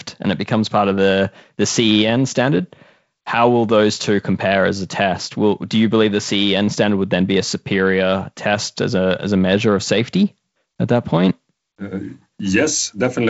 and it becomes part of the the CEN standard, how will those two compare as a test? Will do you believe the CEN standard would then be a superior test as a as a measure of safety at that point? Uh, yes, definitely.